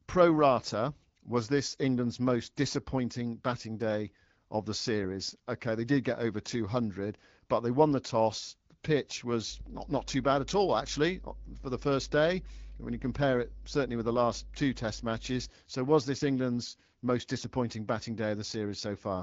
Pro rata, was this England's most disappointing batting day of the series? Okay, they did get over 200, but they won the toss. The pitch was not, not too bad at all, actually, uh, for the first day, when you compare it certainly with the last two test matches. So, was this England's most disappointing batting day of the series so far?